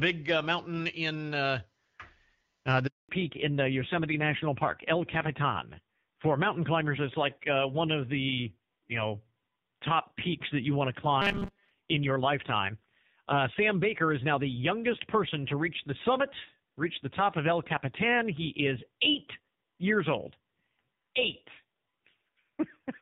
big uh, mountain in uh, uh the peak in Yosemite National Park. El Capitan for mountain climbers, it's like uh, one of the you know top peaks that you want to climb in your lifetime. Uh, Sam Baker is now the youngest person to reach the summit reached the top of El Capitan. He is eight years old. Eight.